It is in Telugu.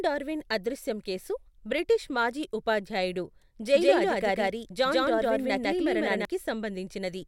డార్విన్ అదృశ్యం కేసు, బ్రిటిష్ మాజీ ఉపాధ్యాయుడు, జైలు అధికారి జాన్ డార్విన్ నకిలీ మరణానికి సంబంధించినది.